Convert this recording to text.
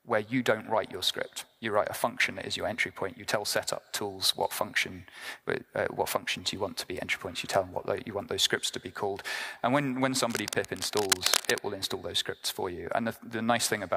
where you don't write your script you write a function that is your entry point. You tell setup tools what function, uh, what functions you want to be entry points. You tell them what you want those scripts to be called. And when, when somebody pip installs, it will install those scripts for you. And the, the nice thing about